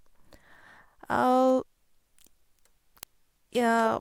Ja.